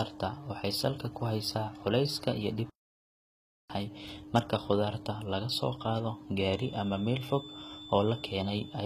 khudaarta waxay salka ku haysaa culayska iyo dhibka leedahay marka khudaarta laga soo qaado gaari ama meel fog oo la keenay